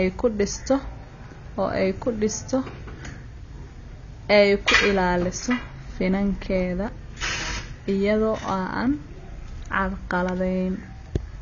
ay ku dhisto oo ay ku ilaaliso finankeeda iyada oo aan carqaladayn.